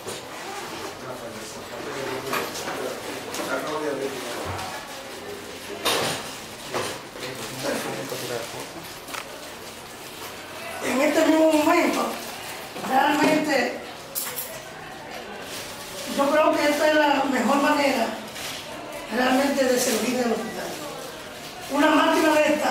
Yo creo que esta es la mejor manera realmente de servir el hospital. Una máquina de esta,